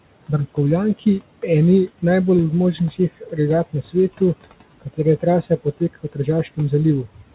Barkovljanki, eni najbolj množičnih regat na svetu, katere trasa poteka v Tržaškem zalivu.